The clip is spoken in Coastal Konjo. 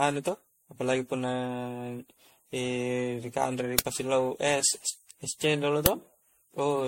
anu to apalagi punna ri kanre ripasi lau es, es-es cendolo to ou